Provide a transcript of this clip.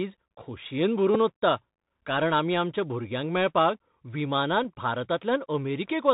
खोशयेन भरून ओतता कारण आमी आमच्या भुरग्यांक मेळपाक विमानान भारतांतल्यान अमेरिकेक वतात